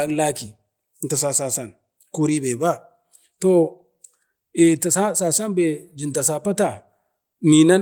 laklaki nitasa sasan kuribe ba, toh ee sasan bee jim tasa pata minam